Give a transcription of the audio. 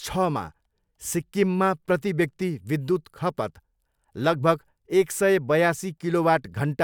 छ, मा सिक्किममा प्रतिव्यक्ति विद्युत खपत लगभग एक सय बयासी किलोवाट घन्टा